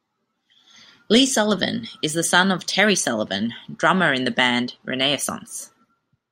Lee Sullivan is the son of Terry Sullivan, drummer in the band Renaissance.